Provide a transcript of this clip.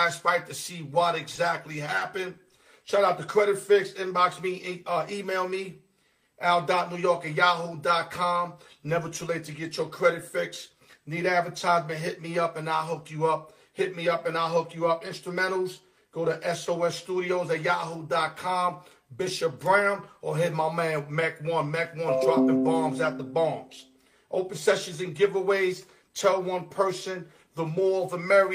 last fight to see what exactly happened. Shout out to Credit Fix. Inbox me, uh, email me, al.newyork at yahoo.com. Never too late to get your credit fixed. Need advertisement, hit me up and I'll hook you up. Hit me up and I'll hook you up. Instrumentals, Go to sosstudios at yahoo.com, Bishop Brown, or hit my man Mac One. Mac One dropping bombs at the bombs. Open sessions and giveaways. Tell one person, the more the merrier.